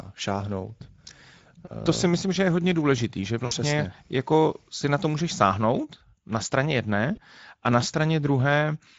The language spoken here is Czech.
šáhnout. To eh, si myslím, že je hodně důležitý, že vlastně Přesně. jako si na to můžeš sáhnout na straně jedné a na straně druhé